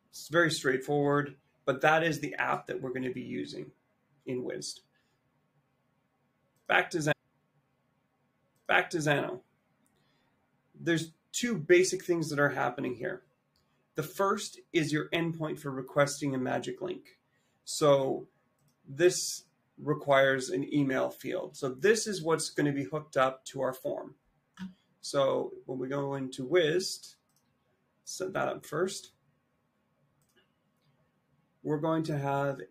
It's very straightforward, but that is the app that we're going to be using in Wized. Back to Xano. There's two basic things that are happening here. The first is your endpoint for requesting a magic link. So this requires an email field. So this is what's going to be hooked up to our form. So when we go into Wized, set that up first. We're going to have